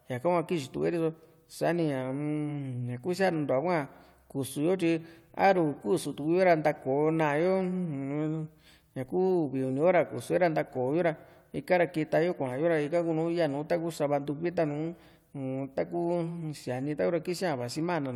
yo a yanu u-n usia hora a iñu usia hora ñaka hua kixi tuku´e rti´so sa´ni ñaa-m ñaku siantu´a hua kusu yo tyi a´ru ikusu tuku yo ra ntako´o na´a yo uu- ñaku uvi uni hora kusu tuku´e ra ntakoyo ra ika´ra kita yo kua´yo ra ika kunu yanu taku sava ntuvi ta´nu ta´ku síani ra kisía vasi mana